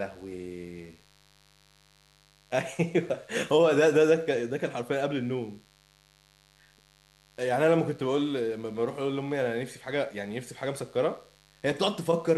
لهوي ايوه هو ده ده ده كان- ده كان حرفيا قبل النوم يعني انا لما كنت بقول لما بروح اقول لامي انا نفسي في حاجه يعني نفسي في حاجه مسكره هي بتقعد تفكر